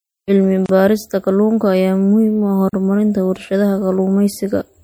Cilmi-baarista kalluunka ayaa muhiim u ah horumarinta warshadaha kalluumeysiga.